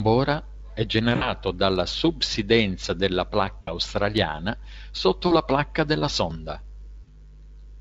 Tambora è generato dalla subsidenza della Placca australiana sotto la Placca della Sonda.